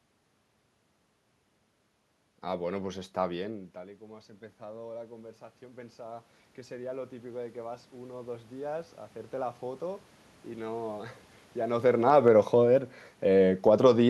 Ah, bueno, pues está bien. Tal y como has empezado la conversación, pensaba que sería lo típico de que vas uno o dos días a hacerte la foto y no, ya no hacer nada, pero joder, eh, cuatro